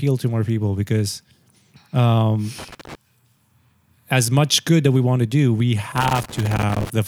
appeal to more people because um, as much good that we want to do, we have to have the